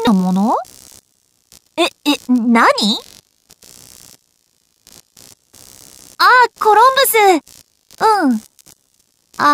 のなものえ、え、何あ、コロンブス。うん。